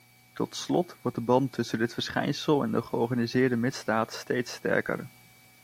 Tot slot wordt de band tussen dit verschijnsel en de georganiseerde misdaad steeds sterker.